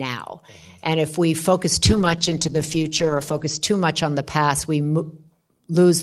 now. Mm-hmm. And if we focus too much into the future or focus too much on the past, we mo- lose